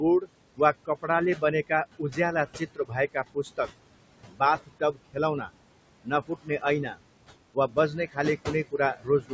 वा कपडाले बनेका उज्याला चित्र भएका पुस्तक, बाथटब खेलौना, नफुट्ने ऐना, वा बज्नेखाले कुनै कुरा रोज्नुहोस्।